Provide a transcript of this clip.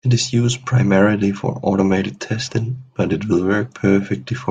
It is used primarily for automated testing, but it will work perfectly for